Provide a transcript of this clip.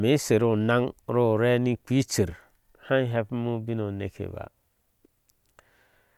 me in sher onaŋ rore ni in kpii icher hai hepi ime ubiŋ o neke ba.